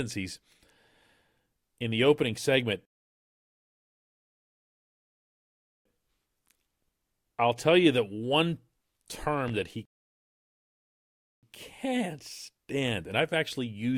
tendencies in the opening segment. I'll tell you that one term that he can't stand, and I've actually used